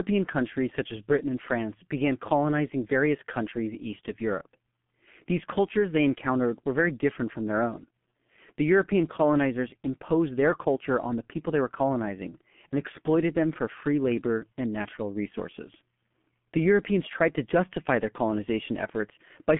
European countries such as Britain and France began colonizing various countries east of Europe. These cultures they encountered were very different from their own. The European colonizers imposed their culture on the people they were colonizing and exploited them for free labor and natural resources. The Europeans tried to justify their colonization efforts by